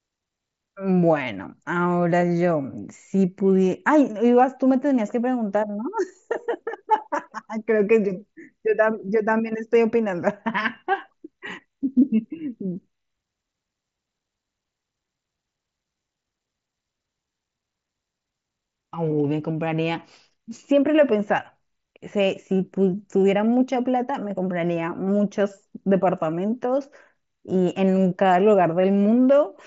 Bueno, ahora yo, si pudiera... Ay, ibas, tú me tenías que preguntar, ¿no? Creo que yo, yo, tam- yo también estoy opinando. Uy, me compraría, siempre lo he pensado, se- si pu- tuviera mucha plata, me compraría muchos departamentos y en cada lugar del mundo.